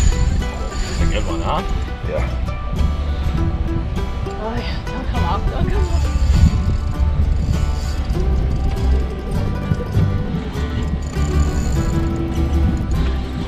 That's a good one, huh? Yeah off.